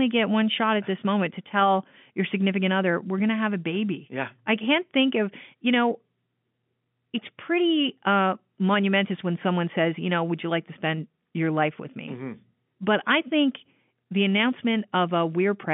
get one shot at this moment to tell your significant other, we're going to have a baby. Yeah. I can't think of, you know, it's pretty uh, monumentous when someone says, you know, would you like to spend your life with me? Mm-hmm. But I think the announcement of a uh, we're